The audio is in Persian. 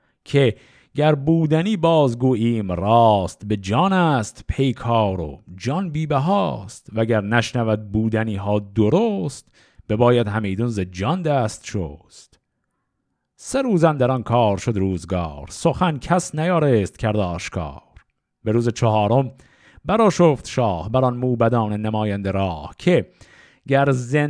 که گر بودنی بازگوییم راست به جان است پیکار و جان بیبه هاست وگر نشنود بودنی ها درست بباید همیدون ز جان دست شست سه روزن در آن کار شد روزگار سخن کس نیارست کرد آشکار به روز چهارم برا شاه بر آن موبدان نماینده راه که گر